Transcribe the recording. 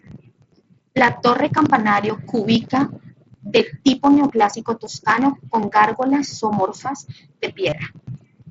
La torre campanario cúbica de tipo neoclásico toscano, con gárgolas zoomorfas de piedra.